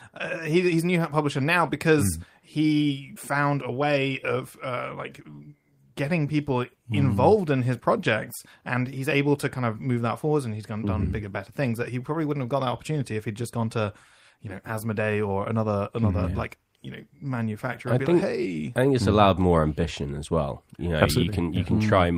Uh, he, he's a new publisher now because mm. he found a way of uh, like getting people mm. involved mm. in his projects, and he's able to kind of move that forwards, and he's gone done mm. bigger, better things that he probably wouldn't have got that opportunity if he'd just gone to, you know, Asmodee or another another mm, yeah. like you know manufacturer. I think, like, hey, I think it's allowed more ambition as well. You know, Absolutely. you can you yeah. can mm. try